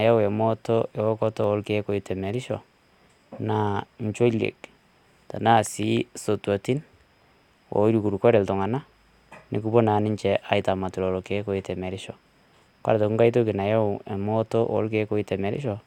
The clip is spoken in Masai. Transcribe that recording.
nayau emooto eokoto oorkiek oitemerisho naa ncholiek tenaa si sotuatin oirukurukore ltung'ana nikipo naa ninche aitamat lelo lelo irkiek oitemerisho, kore aitoki nkae toki nayau emooto orkiek oitemerisho